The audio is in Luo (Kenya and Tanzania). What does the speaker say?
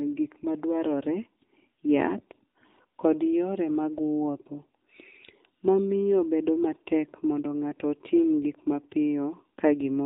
gik madwarore, yath kod yore mag wuotho mamiyo bedo matek mondo ng'ato otim gik mapiyo ka gimoro